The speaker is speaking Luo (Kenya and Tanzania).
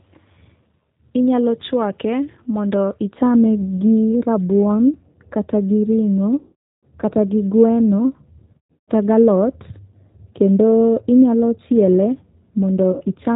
Inyalo chwake, mondo ichame gi rabuon kata gi ring'o kata gi gweno kata gi alot. Kendo inyalo chiele, mondo ichame